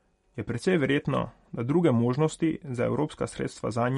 je precej verjetno, da druge možnosti za evropska sredstva zanje